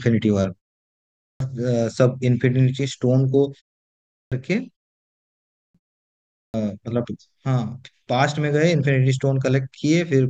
infinity war अ, सब Infinity stone को करके मतलब हाँ पास्ट में गए इन्फिनिटी स्टोन कलेक्ट किए फिर